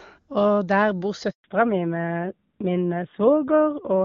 Og der bor søstera mi med min svoger og